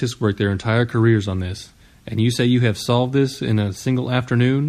work their entire careers on this, and you say you have solved this in a single afternoon?